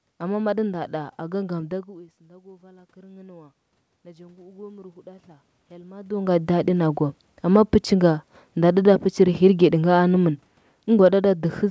amma matɚ nda ɗa aka ngam ada ga uya bɚnda go vala gɚrɚngh nɚwa, najangɚ go mɚr huɗatla hyel ma da ngatɚ daɗi nagɚ wa amma pichinga ɗaɗi ka pichir hirgedi ga anɚmɚn ɚngwa da ɗa dɚhɚ sɚnda